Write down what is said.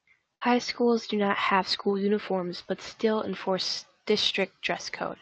High schools do not have school uniforms but still enforce district dress code.